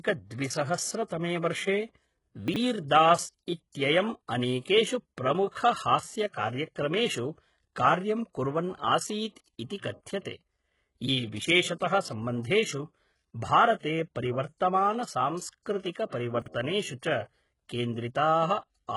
द्वादशाधिकद्विसहस्रतमे वर्षे, वीर् दास् इत्ययम् अनेकेषु प्रमुखहास्यकार्यक्रमेषु कार्यं कुर्वन् आसीत् इति कथ्यते, ये विशेषतः सम्बन्धेषु, भारते परिवर्तमानसांस्कृतिकपरिवर्तनेषु च केन्द्रिताः